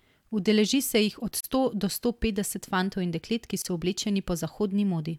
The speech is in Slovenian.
Udeleži se jih od sto do sto petdeset fantov in deklet, ki so oblečeni po zahodni modi.